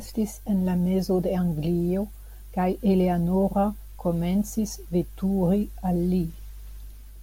restis en la mezo de Anglio, kaj Eleanora komencis veturi al li.